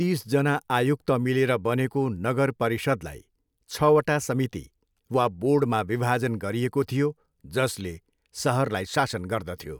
तिसजना आयुक्त मिलेर बनेको नगर परिषद्लाई छवटा समिति वा बोर्डमा विभाजन गरिएको थियो जसले सहरलाई शासन गर्दथ्यो।